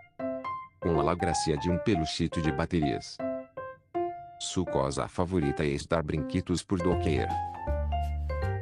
Com a lagracia de um peluchito de baterias. Sucosa favorita é estar brinquitos por doqueir.